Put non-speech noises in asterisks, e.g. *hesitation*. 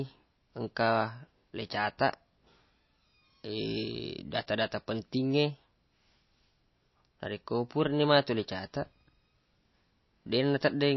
engka le cataq *noise* *hesitation* data-data pentingnge narekko purani matu le cataq *noise* deq nateddeng